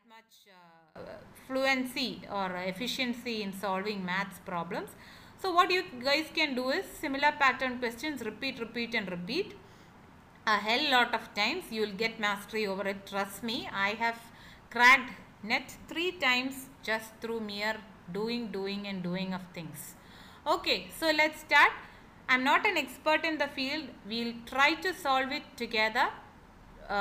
much uh, fluency or efficiency in solving maths problems. So what you guys can do is similar pattern questions repeat, repeat and repeat a hell lot of times. You will get mastery over it. Trust me, I have cracked net three times just through mere doing, doing and doing of things. Okay, so let's start. I'm not an expert in the field. We'll try to solve it together.